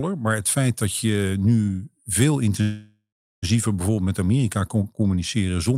Maar het feit dat je nu veel intensiever bijvoorbeeld met Amerika kon communiceren zonder